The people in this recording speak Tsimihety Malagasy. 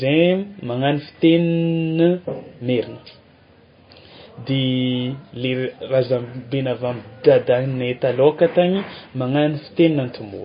zahay magnano fiteninà merina de le razambe ny avy am'dadanay talohaka tagny magnano fitenin'antemoro.